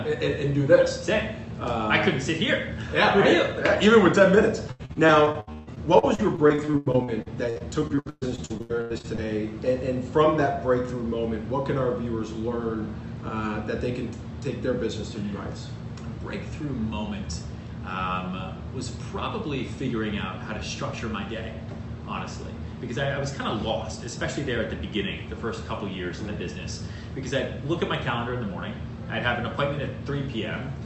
and, and, do this. Same. Uh, I couldn't sit here. Yeah, right? yeah, even with 10 minutes. Now, what was your breakthrough moment that took your business to where it is today? And, and from that breakthrough moment, what can our viewers learn uh, that they can take their business to new heights? breakthrough moment um, was probably figuring out how to structure my day, honestly, because I, I was kind of lost, especially there at the beginning, the first couple years in the business, because I'd look at my calendar in the morning, I'd have an appointment at 3 p.m.,